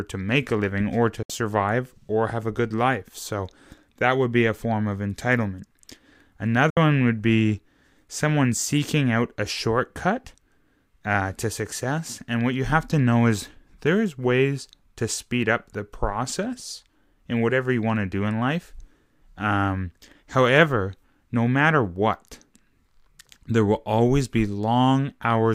to make a living or to survive or have a good life. So, that would be a form of entitlement. Another one would be someone seeking out a shortcut uh, to success. And what you have to know is there is ways to speed up the process in whatever you want to do in life. Um, however, no matter what, there will always be long hours